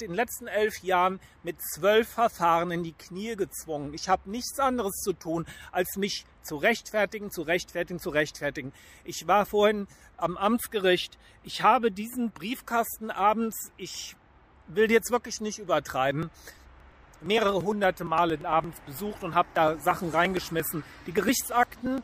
den letzten elf Jahren mit zwölf Verfahren in die Knie gezwungen. Ich habe nichts anderes zu tun, als mich zu rechtfertigen, zu rechtfertigen, zu rechtfertigen. Ich war vorhin am Amtsgericht. Ich habe diesen Briefkasten abends, ich will jetzt wirklich nicht übertreiben, mehrere hunderte Male abends besucht und habe da Sachen reingeschmissen. Die Gerichtsakten,